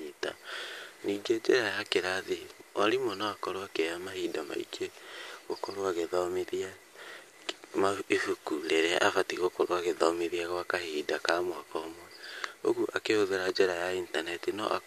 Ningĩ njĩra ya kĩrathi rĩ mwarimũ no akorwo akĩoya mahinda maingĩ gũkorwo agĩthomithia ibuku rĩrĩa abatiĩ gũkorwo agĩthomithia gwa kahinda ka mwaka ũmwe. Ũguo akĩhũthĩra njĩra ya intaneti no